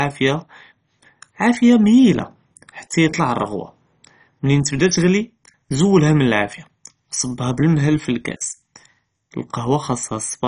לעאפיה، עאטפיה מהילה חְתא יטלע רע׳וָה، מנין תְבּדָא תגְלי זולְהא מן לעאפיה، צֻבּהא בלמהל פלאכאֶס، לקהוה חאצְהא צַבְּר،